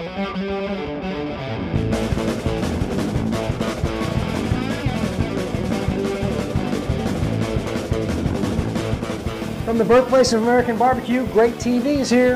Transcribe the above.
From the birthplace of American barbecue, GrateTV is here.